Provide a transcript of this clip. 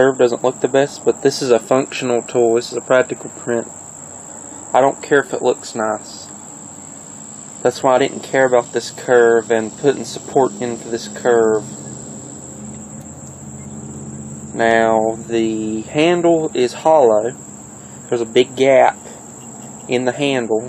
doesn't look the best, but this is a functional tool. This is a practical print. I don't care if it looks nice. That's why I didn't care about this curve and putting support in for this curve. Now, the handle is hollow. There's a big gap in the handle.